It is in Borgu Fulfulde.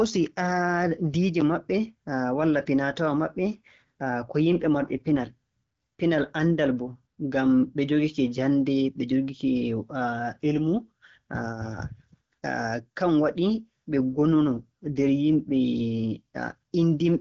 hoosii aadiiji maɓɓe walla finaa-tawaa maɓɓe, ko yimɓe marɓe pinal, pinal anndal boo. Ngam ɓe njogike jannde, ɓe njogike ilmu kan waɗi ɓe ngonunoo nder yimɓe inndinɓe